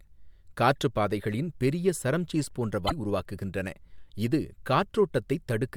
காற்றுப்பாதைகளின் பெரிய சரம் சீஸ் போன்ற உருவாக்குகின்றன, இது காற்றோட்டத்தைத் தடுக்கிறது.